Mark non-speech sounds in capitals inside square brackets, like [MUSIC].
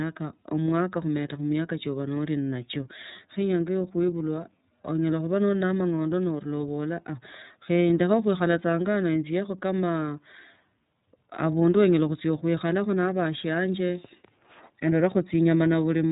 omwaka khumeta khu mwaka ko ulinacho khuinyanga yakhuibuliwa onyala khubaa alinende amang’ondo nabola [HESITATION] khe ndekha khuikhala saa ango ano enjiekho kama abundu onyala khuikhulakho abashiange ondelekha chinyama